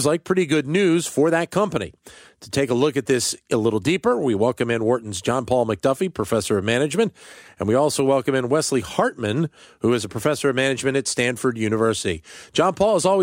like pretty good news for that company. To take a look at this a little deeper, we welcome in Wharton's John Paul MacDuffie, professor of management, and we also welcome in Wesley Hartmann, who is a professor of management at Stanford University. John Paul, is always